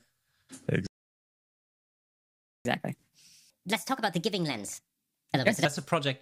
exactly. Let's talk about the giving lens a little sure. bit. So that's a project